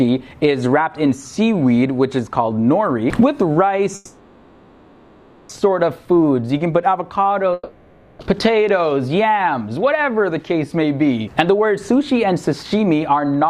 is wrapped in seaweed, which is called nori, with rice sort of foods. You can put avocados potatoes, yams, whatever the case may be. And the words sushi and sashimi are not